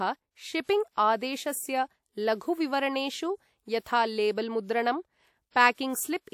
shipping आदेशस्य लघु विवरणेषु, यथा लेबल् मुद्रणं, पैकिंग् स्लिप्